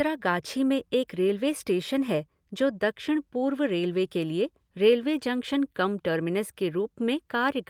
संतरागाछी में एक railway station है जो दक्षिण पूर्व रेलवे के लिए रेलवे जंक्शन कम टर्मिनस के रूप में कार्य